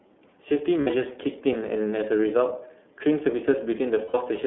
safety measures kicked in and as A result train services between the four stations